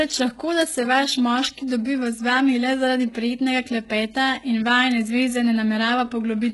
lahko da se vaš moški dobiva z vami le zaradi prijetnega klepeta in vajine zveze ne namerava poglobiti.